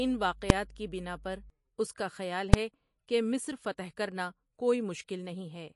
ان واقعات کی بنا پر اس کا خیال ہے کہ مصر فتح کرنا کوئی مشکل نہیں ہے ۔